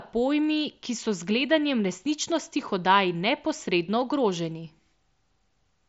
pojmi, ki so z gledanjem resničnostnih oddaj neposredno ogroženi!